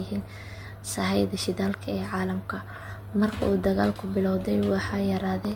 leeyihiin sahayda shidaalka ee caalamka. Marka uu dagaalku billowday waxaa yaraaday